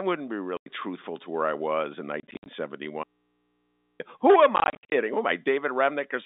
wouldn't be really truthful to where I was in 1971. to who am I kidding? Who am I, David Remnick or